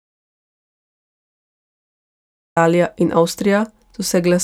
Italija in Avstrija, so se